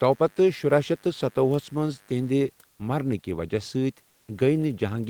تۄپتہٕ، شُرہَ شیتھ ستۄۄہُ ہَس منٛز تہنٛدِ مرنٕکہِ وجہہ سۭتۍ گیۍ نہٕ جہانگیر